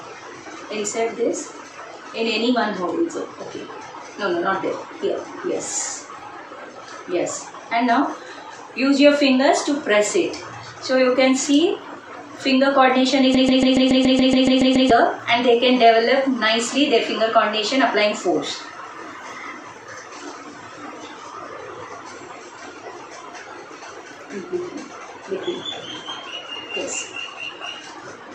insert this in any one hole also okay no no not there here yes yes and now use your fingers to press it so you can see finger coordination is here and they can develop nicely their finger coordination applying force yes